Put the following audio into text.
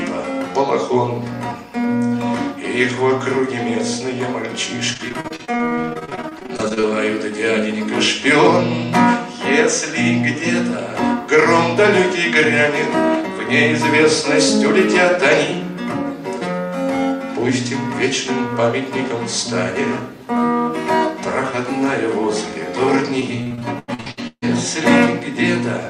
типа балахон И их в округе местные мальчишки называют дяденька шпион. Если где-то гром далекий грянет, В неизвестность улетят они. Пусть им вечным памятником станет Проходная возле турни. Если где-то